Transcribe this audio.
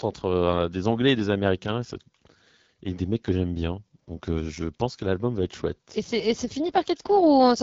entre euh, des Anglais et des Américains et, des mecs que j'aime bien. Donc euh, je pense que l'album va être chouette. Et c'est fini par de cours ou ça